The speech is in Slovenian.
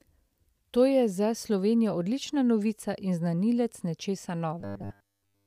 To je za Slovenijo odlična novica in znanilec nečesa novega.